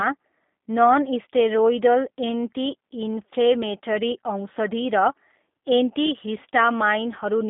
nonsteroidal anti inflammatory औषधि र एन्टिहिस्टामाइनहरू